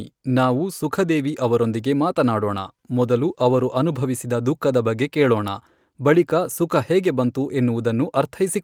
ನಾವು ಸುಖ ದೇವಿ ಅವರೊಂದಿಗೆ ಮಾತನಾಡೋಣ, ಮೊದಲು ಅವರು ಅನುಭವಿಸಿದ ದುಃಖದ ಬಗ್ಗೆ ಕೇಳೋಣ, ಬಳಿಕ ಸುಖ ಹೇಗೆ ಬಂತು ಎನ್ನುವುದನ್ನು ಅರ್ಥೈಸಿಕೊಳ್ಳೋಣ.